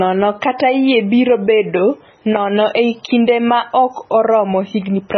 nono kata yie biro bedo nono ei kinde ma ok oromo higni